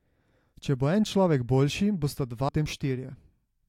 Če bo en človek boljši, bosta dva, potem štirje ...